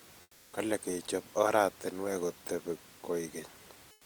kole kechop oratinwek kotebi koek geny